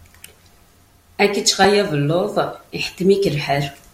Ad k-ččeɣ a yabelluḍ, iḥettem-ik lḥal.